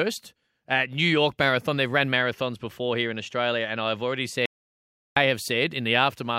first at New York Marathon. They've ran marathons before here in Australia, and I've already said, they have said in the aftermath